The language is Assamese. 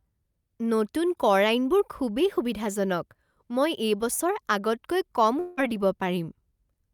নতুন কৰ আইনবোৰ খুবেই সুবিধাজনক! মই এই বছৰ আগতকৈ কম কৰ দিব পাৰিম!